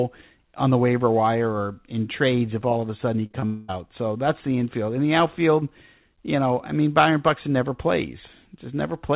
on the waiver wire or in trades if all of a sudden he comes out. So that's the infield. In the outfield, you know, I mean, Byron Buxton never plays, just never